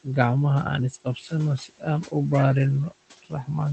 Gacmaxa aan iskabsano si aan uubarino Rahmanka.